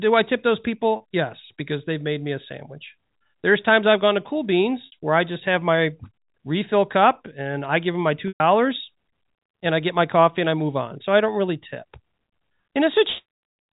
Do I tip those people? Yes, because they've made me a sandwich. There's times I've gone to Cool Beans where I just have my refill cup and I give them my $2 and I get my coffee and I move on. So I don't really tip. In a